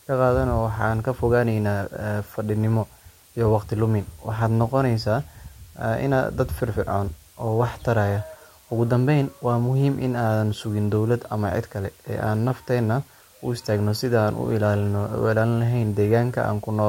waxaan ka fogaaneynaa fadhiidnimo iyo waqti lumin, waxaan noqoneynaa dad firfircoon oo wax taraya. Ugu dambeyn, waa muhiim in aan la sugin dowlad ama cid kale, ee aan nafteena u istaagno sidii aan u ilaalin lahayn deegaanka aan ku nool